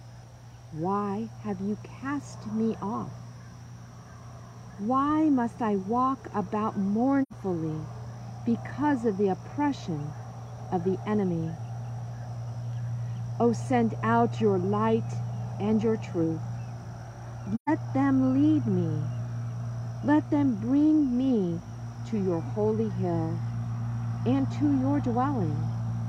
Why have you cast me off? Why must I walk about mournfully? because of the oppression of the enemy. O oh, send out your light and your truth. Let them lead me. Let them bring me to your holy hill and to your dwelling.